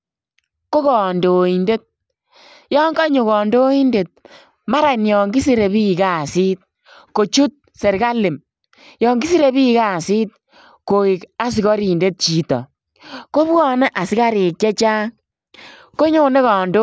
ko kandoindet yaan kanyoo kandoindet maran yaan kisirei biik kazit kochuut serikali yaan kisirei biik kazit koek askarindet chitoo kobwane askariik chechaang konyonei